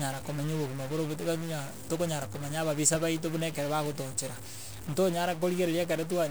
komenya obogima boro oboito. Igo tokonyara komanya ababisa baito buna ekero bagotochera, ntonyara korigereria ekero